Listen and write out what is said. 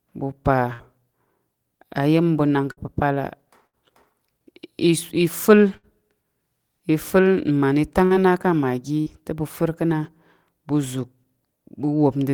ɓu pa aya̱m ɓu nak ka̱ apəpal i fel, ifəl mman i tang á na ka̱ maje te ɓu fer ka̱ na, ɓu zuk, ɓu wop